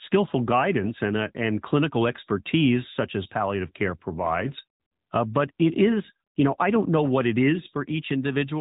skillful guidance and, uh, and clinical expertise, such as palliative care provides. Uh, but it is, you know, I don't know what it is for each individual